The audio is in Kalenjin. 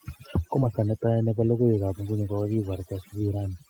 Komosta netai nepo logoiwek ap nguni kogagiparta Subui rani.